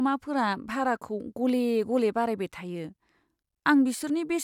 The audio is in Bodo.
बिगोमाफोरा भाराखौ गले गले बारायबाय थायो, आं बिसोरनि